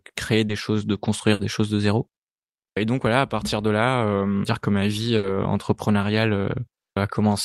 créer des choses, de construire des choses de zéro. Et donc voilà, à partir de là, dire que ma vie entrepreneuriale a commencé,